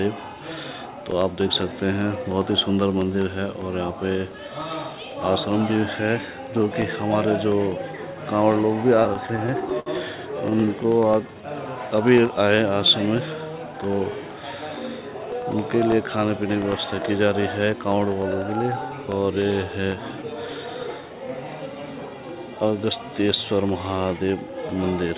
तो आप देख सकते हैं बहुत ही सुंदर मंदिर है और यहाँ पे आश्रम भी है जो कि हमारे जो कांवड़ लोग भी आ रखे हैं उनको आज अभी आए आश्रम में तो उनके लिए खाने पीने की व्यवस्था की जा रही है कांवड़ वालों के लिए और ये है अगस्तेश्वर महादेव मंदिर